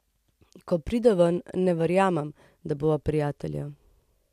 Ko pride ven, ne verjamem, da bova prijatelja.